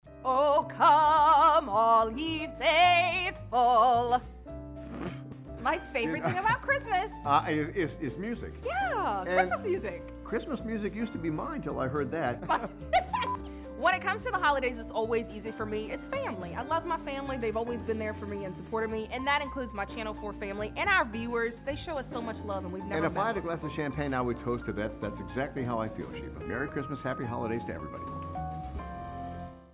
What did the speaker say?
Oh, come, all ye faithful. My favorite thing about Christmas uh, is, is, music. Yeah, and Christmas music. Christmas music used to be mine till I heard that. when it comes to the holidays, it's always easy for me. It's family. I love my family. They've always been there for me and supported me, and that includes my Channel 4 family and our viewers. They show us so much love, and we've never. And if I had a glass of champagne, I would toast to that. That's exactly how I feel, Sheba. Merry Christmas, Happy Holidays to everybody.